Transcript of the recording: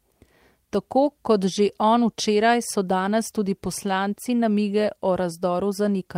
Tako kot že on včeraj so danes tudi poslanci namige o razdoru zanikali.